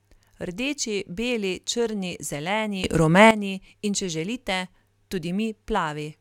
Rdeči, beli, črni, zeleni, rumeni, in če želite, tudi mi plavi.